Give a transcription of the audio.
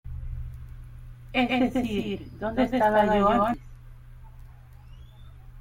Es decir, ¿dónde estaba yo antes?